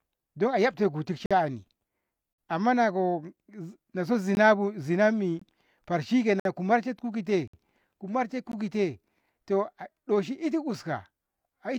don a yabtoko duk sha'ani amma nako zinako zinammi far shikenan kumarshetku kite, kuma marshenku kite to dosi itu uska, a iti